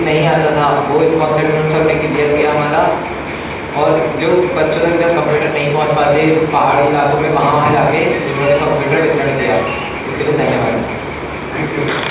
नहीं आता था वो इस कॉन्सेप्ट में उनसे क्लियर किया हमारा और जो बच्चों तक जब कंप्यूटर नहीं पहुँच पाते पहाड़ी इलाकों में वहाँ वहाँ जाके इन्होंने कंप्यूटर डिपेंड किया इसके लिए धन्यवाद थैंक यू